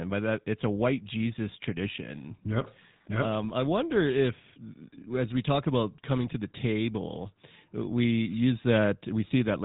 but that it's a white Jesus tradition. Yep. Yep. Um, I wonder if, as we talk about coming to the table, we use that we see that